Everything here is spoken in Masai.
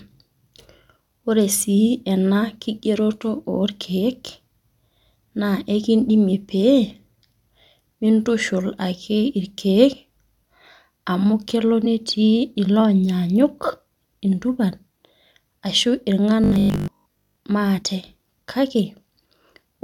ore sii ena kigeroto oorkeek naa ekeidimi e pee mintushul ake irkeek, amu kelo netii iloonyanyuk entupa. ashu ilnganayio maate. kake